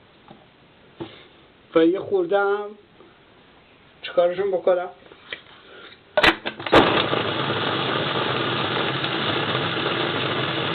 و یه خوردم چکارشون بکنم